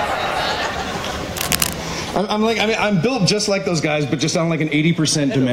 I'm, I'm, like, I mean, I'm built just like those guys, but just on like an 80%